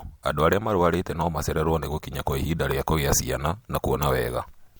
andũ arĩa marwarĩte no macererwo nĩ gũkinya gwa ihinda rĩa kũgĩa ciana, na kuona wega